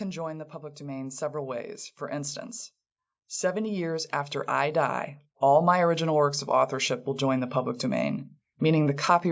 can join the public domain several ways. For instance, 70 years after I die, all my original works of authorship will join the public domain, meaning the copyright